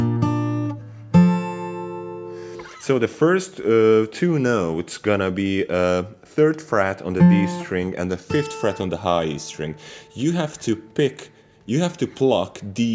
So the first uh, two notes gonna be a uh, third fret on the D string and the fifth fret on the high E string. You have to pick, you have to pluck